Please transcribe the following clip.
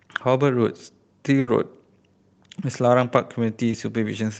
Hobart Road Still Road Selarang Park Community Supervision